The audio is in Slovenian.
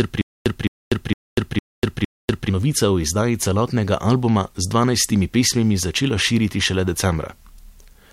je novica o izdaji celotnega albuma z dvanajstimi pesmimi začela širiti šele decembra.